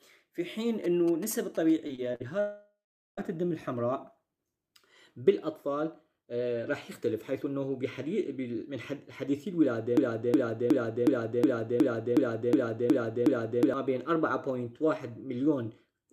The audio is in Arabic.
في حين أنه نسب الطبيعية لهذه كريات الدم الحمراء بالأطفال آه، راح يختلف حيث انه بحديث من حديثي الولاده ما بين 4.1 مليون